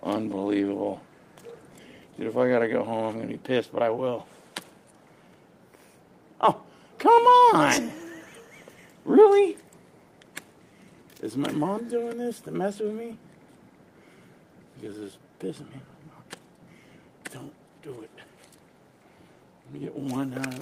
Unbelievable. Dude, if I gotta go home, I'm gonna be pissed, but I will. Oh, come on! really? Is my mom doing this to mess with me? Because it's pissing me off. Don't do it. Let me get one out